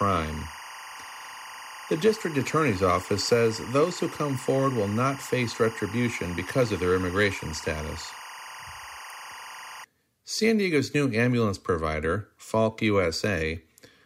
crime. The district attorney's office says those who come forward will not face retribution because of their immigration status. San Diego's new ambulance provider, Falck USA,